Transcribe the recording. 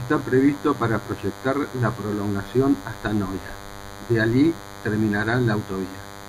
Esta previsto para proyectar la prolongación hasta Noia, de allí terminará la autovía.